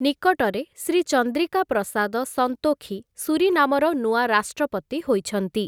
ନିକଟରେ, ଶ୍ରୀ ଚନ୍ଦ୍ରିକା ପ୍ରସାଦ ସନ୍ତୋଖି ସୁରିନାମର ନୂଆ ରାଷ୍ଟ୍ରପତି ହୋଇଛନ୍ତି ।